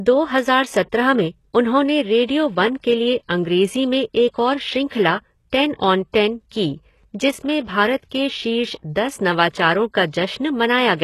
दो हज़ार सत्रह में उन्होंने रेडियो वन के लिए अंग्रेज़ी में एक और श्रृंखला, 'टेन ऑन टेन', की जिसमें भारत के शीर्ष दस नवाचारों का जश्न मनाया